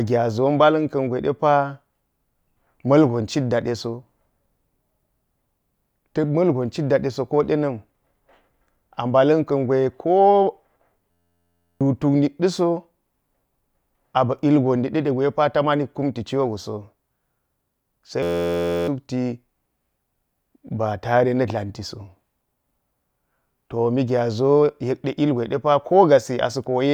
gyaʒi mbala̱u ka̱n gwe de pa mulgon cit da ɗa so tak ma̱lgon cit daɗe so ko de na̱ duu tuk mikɗaso aba̱ ilgon nitɗa gwe ɗe pa ta mamik kumti co wuso saiko sulati ba tare na̱ dla̱nti so. To mu gyaʒi wo yekɗe ilgwe de pa ko gaasi a sa̱ koyeni